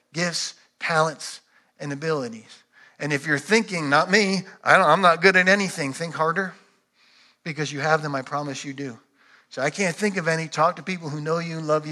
gifts, talents, and abilities. And if you're thinking, not me, I'm not good at anything, think harder because you have them, I promise you do. So I can't think of any. Talk to people who know you, love